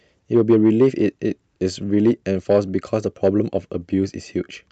IT will be A relief if IT is really enforced because the problem of abuse is huge